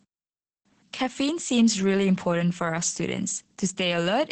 Caffeine seems really important for our students to stay alert